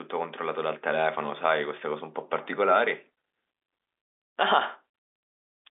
tutto controllato dal telefono, sai, queste cose un po' particolari. Ah!